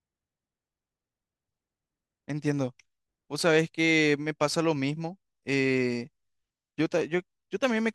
Entiendo. Vos sabés que me pasa lo mismo. eh, yo, ta- yo, yo también me